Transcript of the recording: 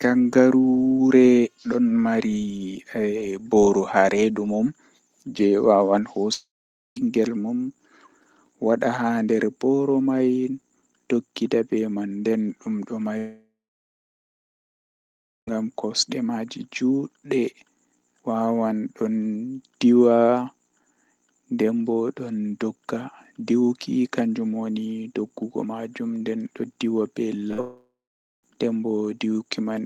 mi darna wakkati dow mi lorna wakkati man baawo ngam to mi wakkati man baawo ko arti fe'e haa baawo man fuu kanjum on lorata fe'a haa woodi ko fe'e beldum woodi ko fe'e nden mi arti mi laari ngamman ndikka mi darni wakkati